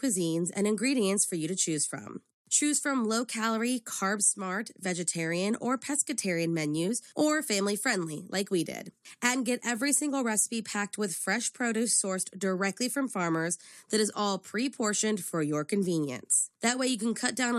cuisines, and ingredients for you to choose from. Choose from low calorie, carb smart, vegetarian, or pescatarian menus, or family friendly, like we did. And get every single recipe packed with fresh produce sourced directly from farmers that is all pre portioned for your convenience. That way you can cut down